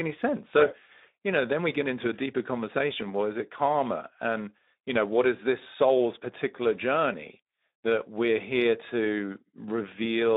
any sense. So, right. you know, then we get into a deeper conversation. Well, is it karma? And, you know, what is this soul's particular journey that we're here to reveal